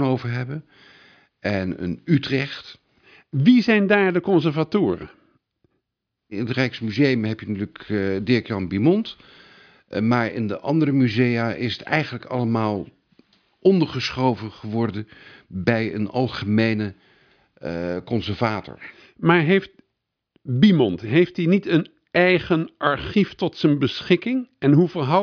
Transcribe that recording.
hebben en een Utrecht. Wie zijn daar de conservatoren? In het Rijksmuseum heb je natuurlijk eh, Dirk-Jan Bimont. Eh, maar in de andere musea is het eigenlijk allemaal ondergeschoven geworden bij een algemene eh, conservator. Maar heeft Biemond, heeft hij niet een eigen archief tot zijn beschikking? En hoe verhoudt